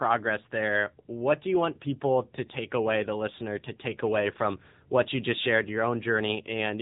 progress there. What do you want people to take away, the listener to take away from what you just shared, your own journey and